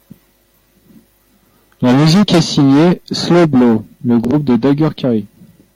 La musique est signée Slowblow, le groupe de Dagur Kári.